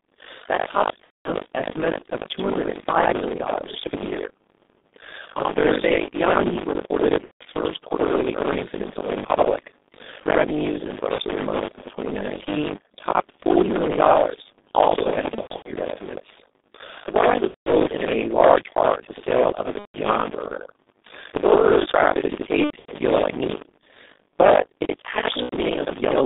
That tops analyst estimates of $205 million for the year. On Thursday, Beyond Meat reported first quarterly earnings since going public. Revenues in the first three months of 2019 topped $40 million, also ahead of Wall Street estimates. The rise was owed in a large part to sales of its Beyond Burger, the burger is crafted to taste and feel like meat, but it's actually made of yellow